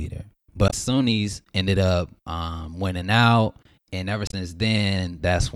leader. But Sunnis ended up um, winning out. And ever since then, that's